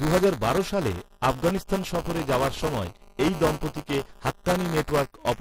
দুহাজার বারো সালে আফগানিস্তান সফরে যাওয়ার সময় এই দম্পতিকে হাক্কানি নেটওয়ার্ক